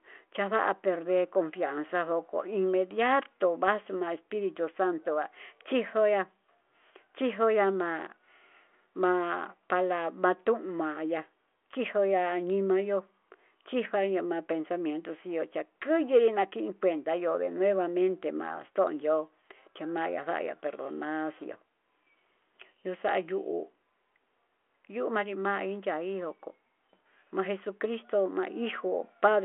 Kanda ha perder confianza, ndoko inmediato vaxua espiritu santo ha chikoyá, chikoya ma'a, ma'a pala patuu mayá xhikoja njinoyó chinga ma'a pensamiento xiuu ta'a kuye nena'a nakii kuenta yo'ó de nuevamenté ma'a tonyo'ó chamaya xaya'á perdo ma'a chió yuu xa'a yuu yu manrí ma'í chá hí oko ma'a jesucristó toma'a hijo padre